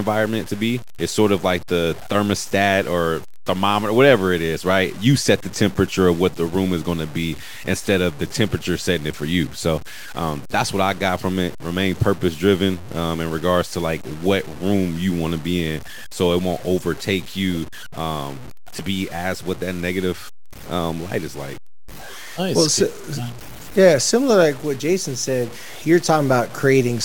environment to be. It's sort of like the thermostat or thermometer, whatever it is, right? You set the temperature of what the room is going to be instead of the temperature setting it for you. So um, that's what I got from it. Remain purpose driven um, in regards to like what room you want to be in, so it won't overtake you um, to be as what that negative um, light is like. Nice. Well, so, yeah, similar like what Jason said. You're talking about creating